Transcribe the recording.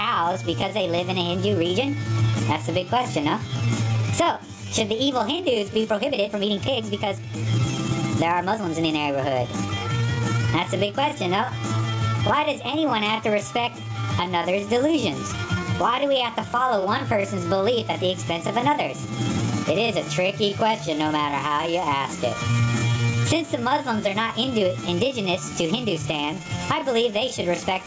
cows because they live in a Hindu region? That's the big question, huh? So, should the evil Hindus be prohibited from eating pigs because there are Muslims in the neighborhood? That's a big question, huh? Why does anyone have to respect another's delusions? Why do we have to follow one person's belief at the expense of another's? It is a tricky question no matter how you ask it. Since the Muslims are not Hindu- indigenous to Hindustan, I believe they should respect